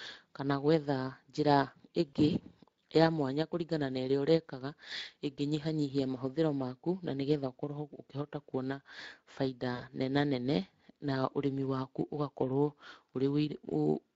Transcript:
kana gwetha njĩra ingĩ ya mwanya kũringana na ĩrĩa ũrekaga ingĩnyihanyihia mahũthĩro maku na nĩgetha ũkorwo ũkĩhota kũona bainda nenanene na ũrĩmi waku ũgakorwo ũrĩ